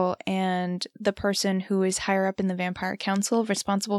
and the person who is higher up in the vampire council, responsible